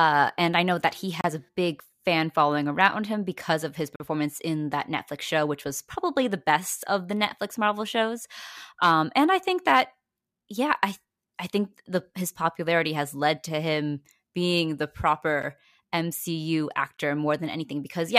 Uh, and I know that he has a big fan following around him because of his performance in that Netflix show, which was probably the best of the Netflix Marvel shows. Um, and I think that, yeah, I I think the his popularity has led to him being the proper MCU actor more than anything because